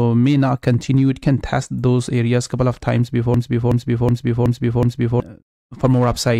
may not continue it can test those areas couple of times before for more upside